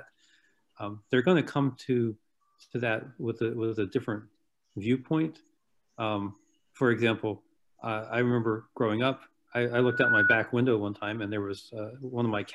um, they're going to come to to that with a, with a different viewpoint. Um, for example, uh, I remember growing up, I, I, looked out my back window one time and there was uh, one of my